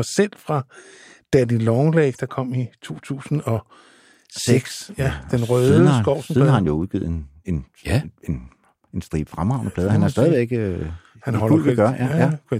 selv fra Daddy Longleg, der kom i 2006. Ja, den røde skov. Siden har han jo udgivet en, en, ja. en, en en strip fremragende plader. Han er stadigvæk øh, han holder kvalit- gør. Ja, ja, ja.